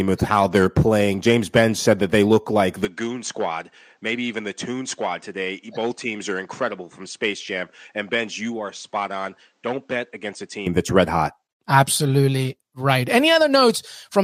with how they're playing. James Benge said that they look like the Goon Squad, maybe even the Toon Squad today. Both teams are incredible from Space Jam. And Benge, you are spot on. Don't bet against a team that's red hot. Absolutely right. Any other notes from